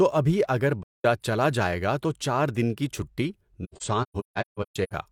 تو ابھی اگر بچہ چلا جائے گا تو چار دِن کی چُھٹی، نقصان ہو جائے گا بچے کا۔